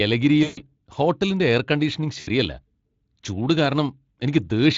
യെലഗിരിയിൽ ഹോട്ടലിന്റെ air conditioning ശരിയല്ലാ. ചൂട് കാരണം എനിക്ക് ദേഷ്യം